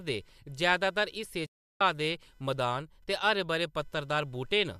दे जैदातर हिस्से घाऽ दे मदान ते हरे-भरे पत्तरदार बूह्‌‌टे न।